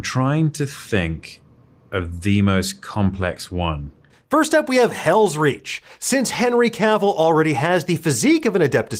trying to think of the most complex one. First up, we have Helsreach. Since Henry Cavill already has the physique of an Adeptus